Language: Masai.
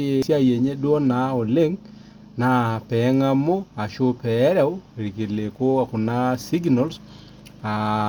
esiai enye oleng naa pee engamu ashu pee ereu irkiliku okuna signals